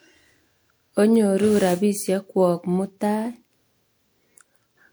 Onyoru rapisyek kwok mutai.